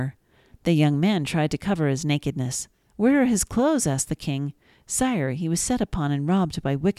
The young man tried to cover his nakedness. Where are his clothes? asked the king. Sire, he was set upon and robbed by wicked